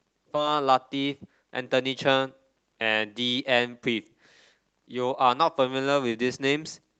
Lateef Anthony Chen and D N Pritt you are not familiar with these names